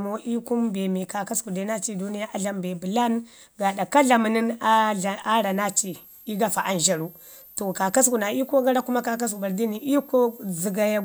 dlamau ii kun be mii kaakasku deu naa ci ii kunu duuniya, a dlami be bəlam gaaɗa ka dlamu nən aa dlan aa ra naa ci ii gafa anzhara. To kaakasku naa iiko gara kuma kaakasku bari di nən iiko zəgaya